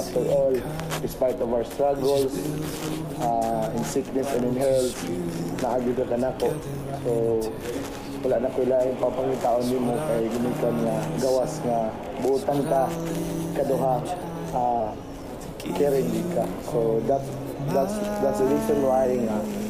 after all despite of our struggles. Uh, in sickness and in health, naagyuga ka na ko. So, wala na ko ilaing papangitaon din mo kay ginitan niya, gawas nga buutan ka kaduha uh, ah, caring ka. So that that's that's the reason why nga